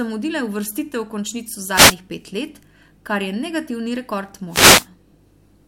zamudile uvrstitev v končnico zadnjih pet let, kar je negativni rekord moštva.